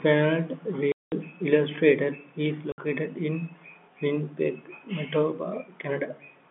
Esplanade Riel illustrated is located in Winnipeg, Manitoba, Canada.